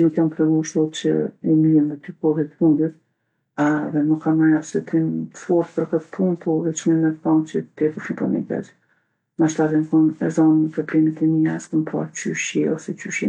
nuk jom tregu shoqe e mirë me ty kohve t'fundit edhe nuk kam naj arsyetim t'fortë për këtë punë, po vec muj me t'than që tepër shumë po m'vjen keq. Nashta edhe jom kon e zanun me problemet e mija e st'kom pa qysh je ose qysh je